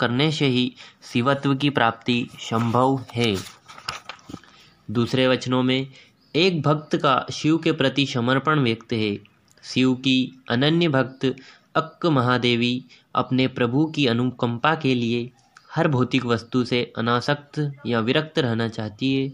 करने से ही शिवत्व की प्राप्ति संभव है दूसरे वचनों में एक भक्त का शिव के प्रति समर्पण व्यक्त है शिव की अनन्य भक्त अक्क महादेवी अपने प्रभु की अनुकंपा के लिए हर भौतिक वस्तु से अनासक्त या विरक्त रहना चाहती